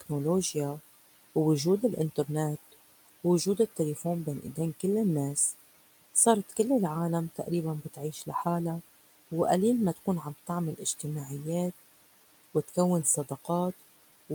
التكنولوجيا وجود الأنترنت وجود التّلفون بين إيدين كل النّاس صارت كل العالم تقريباً بتعيش لحالا وقليل ما تكون عم تعْمِل اجتماعيات وتكوّن صداقات